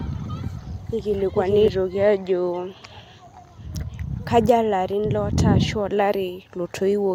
nikilikuani aitoki ajo kaja ilarin oata ashu olari etoiwuoki,